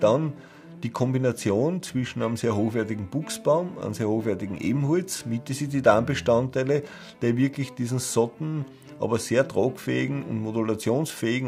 dann die Kombination zwischen einem sehr hochwertigen Buchsbaum, einem sehr hochwertigen Ebenholz mit diesen Titanbestandteile, der wirklich diesen satten, aber sehr tragfähigen und modulationsfähigen